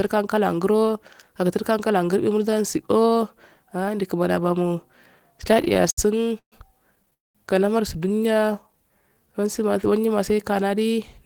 guturkan kaffla ngulto haafun kankala ngirbiyo mur dansi gubo handi kirmani yabamu shadiysnsun sa lamarsun duniya bulansi ma banya ma sai kanadi